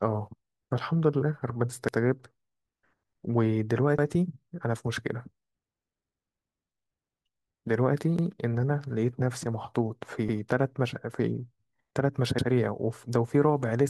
اه فالحمد لله ربنا استجاب ودلوقتي انا في مشكله دلوقتي ان انا لقيت نفسي محطوط في ثلاث مش... في ثلاث مشاريع وفي... ده وفي رابع لسه